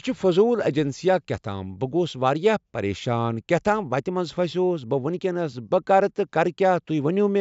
چھِ فٔضوٗل ایجَنسِیا کیٛاہ تھام بہٕ گوٚوُس واریاہ پریشان کیٛاہ تھام وَتہِ منٛز پھَسیووُس بہٕ وٕنکٮ۪س بہٕ کَرٕ تہٕ کَرٕ کیٛاہ تُہۍ ؤنِو